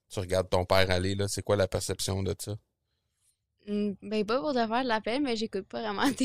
Tu regardes ton père aller, là. C'est quoi la perception de ça? Mm, ben, pas pour te faire de la peine, mais j'écoute pas vraiment tes